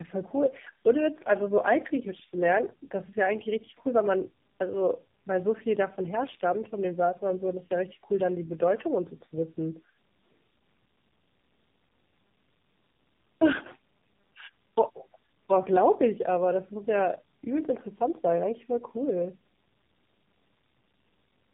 ja, voll cool. Ohne Witz, also so Altgriechisch zu lernen, das ist ja eigentlich richtig cool, weil man, also, weil so viel davon herstammt, von den Wörtern und so, das ist ja richtig cool, dann die Bedeutung und so zu wissen. Boah, boah glaube ich aber. Das muss ja übelst interessant sein. Eigentlich voll cool.